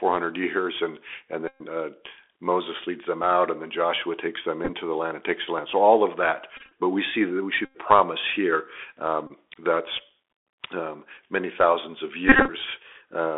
400 years, and, and then uh, Moses leads them out, and then Joshua takes them into the land and takes the land. So all of that, but we see that we see promise here um, that's um, many thousands of years um,